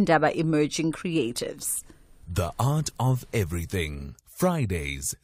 Indaba Emerging Creatives. The Art of Everything, Fridays,